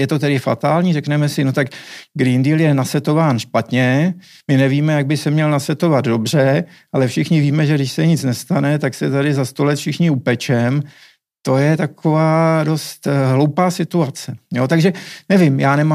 je to tedy fatální, řekneme si, no tak Green Deal je nasetován špatně, my nevíme, jak by se měl nasetovat dobře, ale všichni víme, že když se nic nestane, tak se tady za sto let všichni upečem, to je taková dost eh, hloupá situace. Jo, takže nevím, já nemám